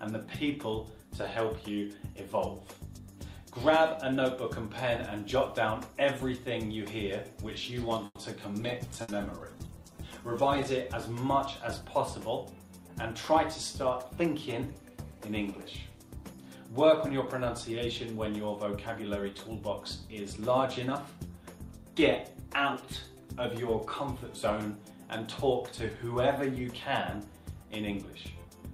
and the people to help you evolve. Grab a notebook and pen and jot down everything you hear which you want to commit to memory. Revise it as much as possible and try to start thinking in English. Work on your pronunciation when your vocabulary toolbox is large enough. Get out of your comfort zone and talk to whoever you can in English.